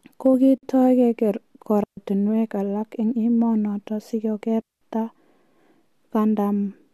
Kogetai keger goratinwek alak eng emenoto si koteer